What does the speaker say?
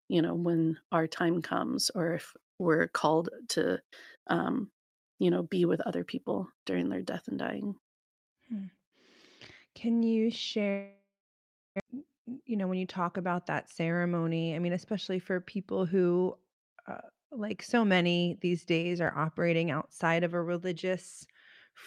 you know when our time comes or if were called to um, you know be with other people during their death and dying hmm. can you share you know when you talk about that ceremony i mean especially for people who uh, like so many these days are operating outside of a religious